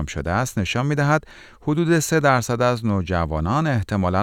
شده است نشان می دهد حدود 3 درصد از نوجوانان احتمالا